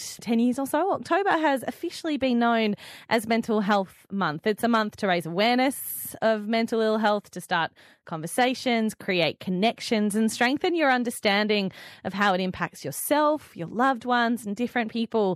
10 years or so, October has officially been known as Mental Health Month. It's a month to raise awareness of mental ill health, to start conversations, create connections, and strengthen your understanding of how it impacts yourself, your loved ones, and different people